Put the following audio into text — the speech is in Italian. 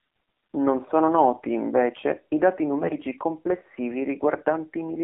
Non sono noti, invece, i dati numerici complessivi riguardanti i